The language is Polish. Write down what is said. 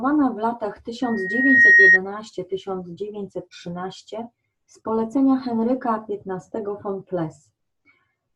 w latach 1911-1913 z polecenia Henryka XV von Ples.